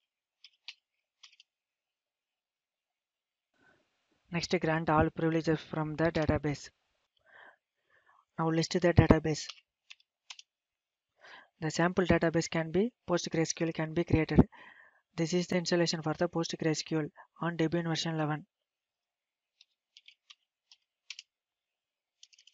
Next grant all privileges from the database. Now list the database. The sample database can be PostgreSQL can be created. This is the installation for the PostgreSQL on Debian version 11.